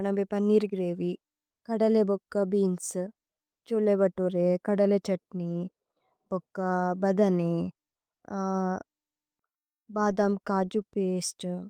അനബേ paneer gravy കദലേ ബുക്ക beans. Chole bhature കദലേ ഛുത്നേയ് ബുക്ക ബദനേ ബദമ് കജു। പസ്തേ